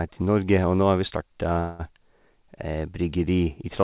jeg til Norge, og nå har vi starta bryggeri i